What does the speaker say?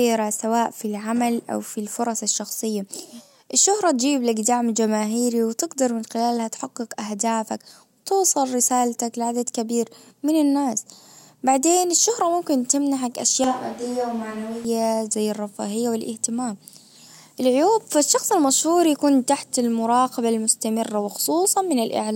كثيرة سواء في العمل او في الفرص الشخصية. الشهرة تجيب لك دعم جماهيري وتقدر من خلالها تحقق اهدافك. توصل رسالتك لعدد كبير من الناس بعدين الشهرة ممكن تمنحك اشياء مادية ومعنوية زي الرفاهية والاهتمام. العيوب في الشخص المشهور يكون تحت المراقبة المستمرة وخصوصا من الاعلام